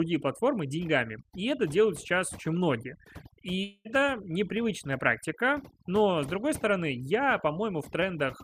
другие платформы деньгами. И это делают сейчас очень многие. И это непривычная практика, но, с другой стороны, я, по-моему, в трендах